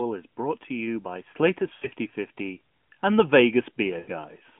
is brought to you by Slater's 5050 and the Vegas Beer Guys.